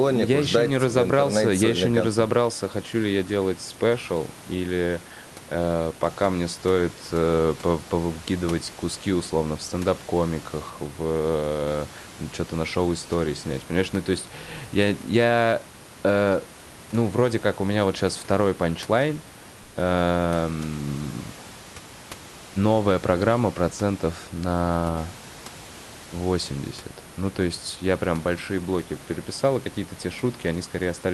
я еще, я еще не разобрался, я еще не разобрался, хочу ли я делать спешл или э, пока мне стоит э, повыкидывать куски условно в стендап-комиках, в э, что-то на шоу истории снять, понимаешь? Ну то есть я я э, ну вроде как у меня вот сейчас второй панчлайн. Э, новая программа процентов на 80. Ну, то есть я прям большие блоки переписал, и какие-то те шутки, они скорее остались